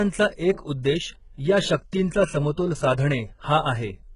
एक उद्देश या शक्तींचा समतोल साधणे हा आहे.